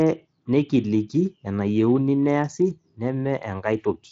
nekiliki enayieuni niasi neme enkae toki